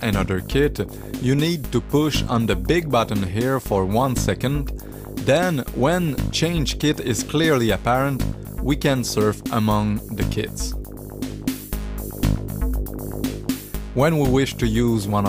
another kit, you need to push on the big button here for 1 second, then when change kit is clearly apparent, we can surf among the kits. When we wish to use one